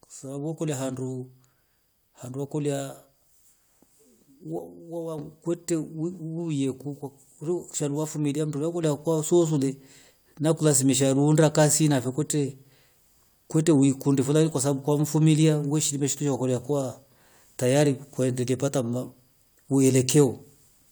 Kusavo kule handu handu wokolia wo- wowa mkwete wui- wuiyeku kwa kuro shanua fumilia mndwala kula kwa soozule nakulazimisha ruunda kazi na vikwete kwete uwi kundi vulaire kwasabu kwamfumilia nguishi nimeshtu yowa koria kwa tayari kwaendele pata ma uelekeo